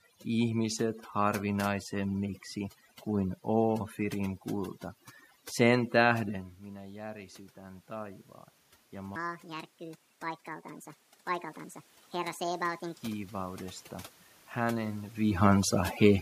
ihmiset harvinaisemmiksi kuin Oofirin kulta. Sen tähden minä järisytän taivaat, ja maa järkkyy paikaltansa, paikaltansa Herra Sebaotin kiivaudesta, hänen vihansa